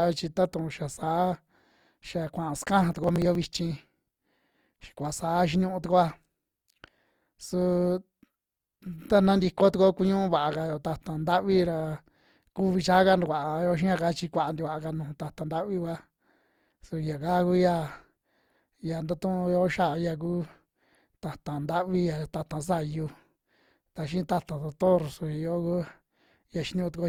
chi ta tuu xa saa, xa kuaa sakaja tukuo mio vichi, xa kuva saa xiniñuu tukuoa suu tana ntiko tukuo kuñuu vaa kao ta'ta ntavi ra, kuvi chaa ka tuvao xia'ka chi kuaa tikua ka nuju ta'ta ntavi vua, su yaka kuya xia ntatuuyo xiaa ya kuu ta'ta ntavi ya ta'ta sayu, ta xii ta'ta doctor su ya yoo ku ya xiniñuu tukuo